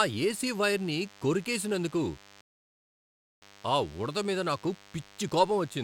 ఏసి వైర్ని కొరికేసినందుకు ఆ ఉడుత మీద నాకు పిచ్చి కోపం వచ్చింది.